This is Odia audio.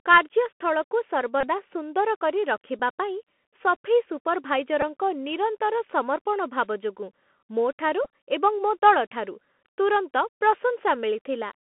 କାର୍ଯ୍ୟସ୍ଥଳକୁ ସର୍ବଦା ସୁନ୍ଦର କରି ରଖିବା ପାଇଁ ସଫେଇ ସୁପର୍‌ଭାଇଜର୍‌ଙ୍କ ନିରନ୍ତର ସମର୍ପଣ ଭାବ ଯୋଗୁଁ ମୋ ଠାରୁ ଏବଂ ମୋ ଦଳଠାରୁ ତୁରନ୍ତ ପ୍ରଶଂସା ମିଳିଥିଲା